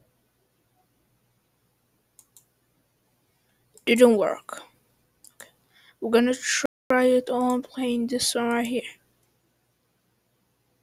didn't work. Okay. We're gonna try it on playing this one right here.